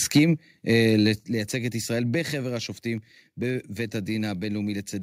הסכים אה, לייצג את ישראל בחבר השופטים בבית הדין הבינלאומי לצדק